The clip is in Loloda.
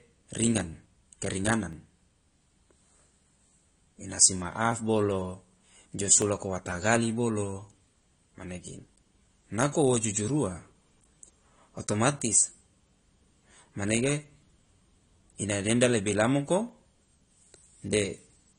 ringan keringanan, ina si maaf bolo jo suloko wa tagali bolo manege, nako wo jujur ua otomatis manege ina denda lebe lamoko de